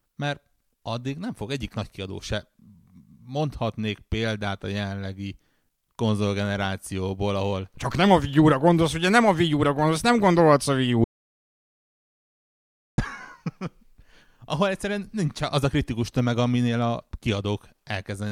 Mert addig nem fog egyik nagy kiadó se. Mondhatnék példát a jelenlegi konzolgenerációból, ahol... Csak nem a Wii gondolsz, ugye nem a Wii gondolsz, nem gondolhatsz a Wii ahol egyszerűen nincs az a kritikus tömeg, aminél a kiadók elkezdenek